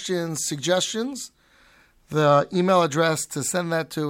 questions, suggestions. The email address to send that to